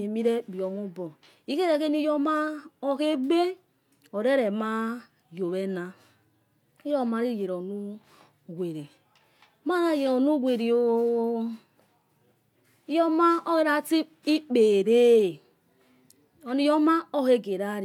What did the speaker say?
mirekpa iyoma obo. ikhole ami iyoma olehegbe oreroma yowena. iloma li yelo nu uwele. ilomagelo nu uwele oh iyoma olatsi ekphe elo. oni iyoma okhegeyqlikhu